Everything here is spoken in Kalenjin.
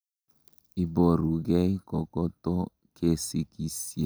Iborukei kokoto kesikisye.